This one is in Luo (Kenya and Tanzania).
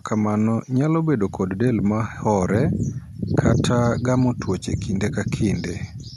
kamano nyalo bedo kod del ma horee kata gamo tuoche kinde ka kinde.